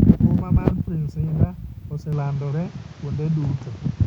Huma mar Prince Indah oselandorwe kuonde duto